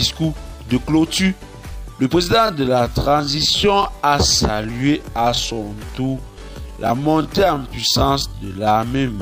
discours de clôture, le président de la transition a salué à son tour la montée en puissance de l'armée